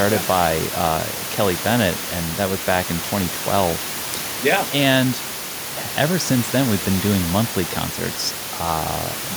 started yeah. by uh, Kelly Bennett, and that was back in 2012. Yeah. And ever since then, we've been doing monthly concerts. Uh,